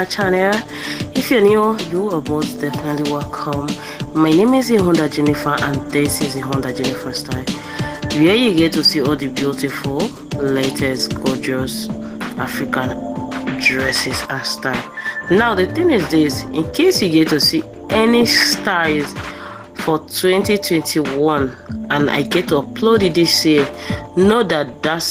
channel if you're new you are most definitely welcome my name is Ihunda jennifer and this is Ihunda jennifer style where you get to see all the beautiful latest gorgeous african dresses and style now the thing is this in case you get to see any styles for 2021 and i get to upload it this year know that that